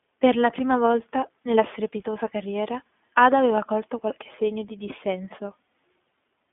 Per la prima volta, nella strepitosa carriera, Ada aveva colto qualche segno di dissenso.